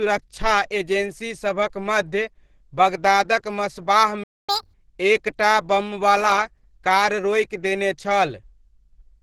सुरक्षा एजेन्सीसभक मध्य बगदादक मस्बाहमे, एक टा बमवला कार रोकि देने छल।